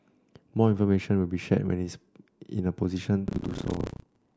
more information will be shared when it is in a position to do so